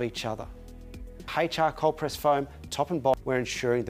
each other. a HR cold press foam top and bottom, we're ensuring the